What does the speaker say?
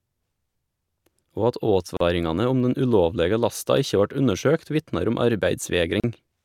Og at åtvaringane om den ulovlege lasta ikkje vart undersøkt, vitnar om arbeidsvegring.